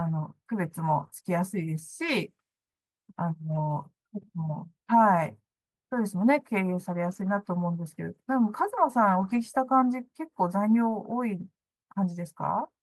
の、区別もつきやすいですし、あの、もうはい。そうですもね、経営されやすいなと思うんですけど、でも、カズマさんお聞きした感じ、結構残業多い感じですか